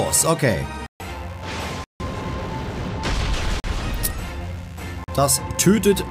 Okay. Das tötet